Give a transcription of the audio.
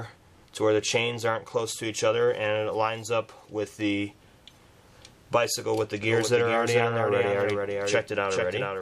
to where the chains aren't close to each other and it lines up with the bicycle with the gears that are already on there already. I already checked it out already.